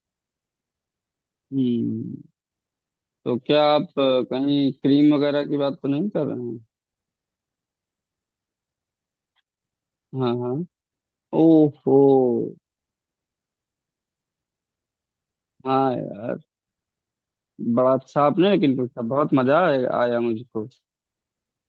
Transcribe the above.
हम्म तो क्या आप अ, कहीं क्रीम वगैरह की बात तो नहीं कर रहे हैं हाँ हाँ ओहो हाँ यार बड़ा अच्छा आपने लेकिन पूछा बहुत मजा आया आया मुझको